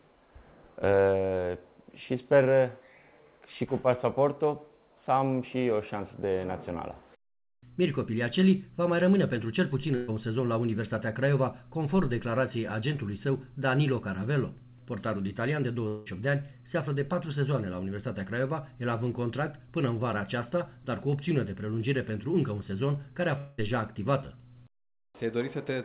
Uh, și sper și cu pasaportul să am și o șansă de națională. Mirko Piliaceli va mai rămâne pentru cel puțin încă un sezon la Universitatea Craiova, conform declarației agentului său Danilo Caravello. Portarul italian de 28 de ani se află de 4 sezoane la Universitatea Craiova, el având contract până în vara aceasta, dar cu opțiune de prelungire pentru încă un sezon, care a deja activată. Ți-ai dorit să te